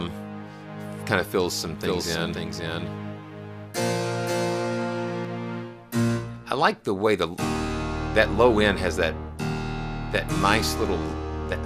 kind of fills some things in. I like the way the that low end has that that nice little that